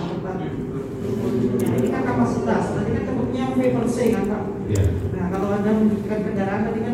Iya. Nah kalau Anda menunjukkan kendaraan tadi kan